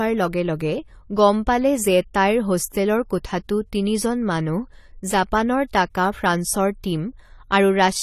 হোৱাৰ লগে লগে গম পালে যে তাইৰ হোষ্টেলৰ কোঠাটো তিনিজন মানুহ জাপানৰ টাকা ফ্ৰান্সৰ টিম আৰু